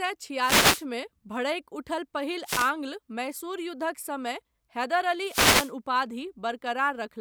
सए छिआसठिमे भड़कि उठल पहिल आंग्ल मैसूर युद्धक समय हैदर अली अपन उपाधि बरकरार